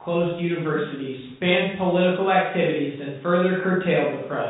closed universities, banned political activities and further curtailed the press.